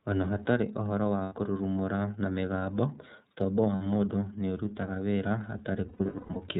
Ona hatarĩ ũhoro wa kũrurumũra na mĩgambo, tombo wa mũndũ nĩũrutaga wĩra hatarĩ kũrurumũkio